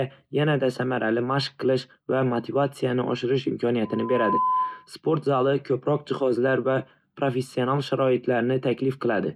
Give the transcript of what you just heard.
yanada samarali mashq qilish va motivatsiyani oshirish imkonini beradi. Sport zali ko'proq jihozlar va professional sharoitlarni taklif qiladi.